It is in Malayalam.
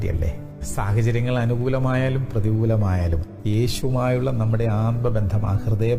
വേണ്ടിയല്ലേ സാഹചര്യങ്ങൾ അനുകൂലമായാലും പ്രതികൂലമായാലും യേശുമായുള്ള നമ്മുടെ ആത്മബന്ധം ആ ഹൃദയബന്ധം